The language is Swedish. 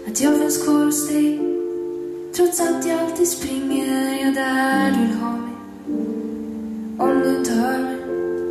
att jag finns kvar hos dig Trots att jag alltid springer jag där du vill ha mig. Om du inte mig